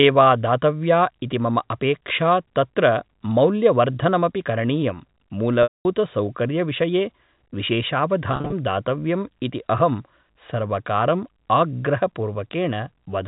सेवा दातव्या इति मम अपेक्षा तत्र मौल्यवर्धनमपि करणीयं मूलभूतसौकर्यविषये विशेषावधानं दातव्यम् इति अहं सर्वकारम् आग्रहपूर्वकेण